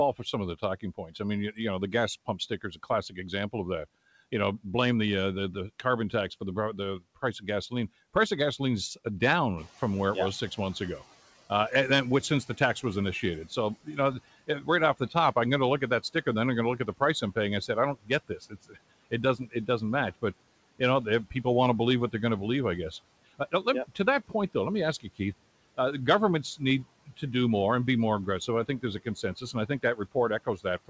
fall for some of the talking points. I mean, you, you, know, the gas pump sticker is a classic example of that. You know, blame the uh, the, the, carbon tax for the the price of gasoline. Price of gasoline's down from where it yeah. was six months ago uh, and then, which since the tax was initiated. So you know, eh, right off the top, I'm going to look at that sticker, then I'm going to look at the price I'm paying. I said, I don't get this. It's it doesn't it doesn't match. But you know, people want to believe what they're going to believe, I guess. Uh, uh let, yep. To that point, though, let me ask you, Keith. Uh, governments need to do more and be more aggressive. I think there's a consensus, and I think that report echoes that from the, the